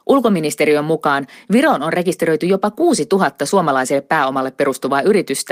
Ulkoministeriön mukaan Viron on rekisteröity jopa 6000 suomalaiselle pääomalle perustuvaa yritystä,